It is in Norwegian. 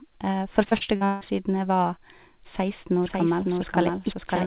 For første gang siden jeg var seksten år gammel, så skal jeg ikke jobbe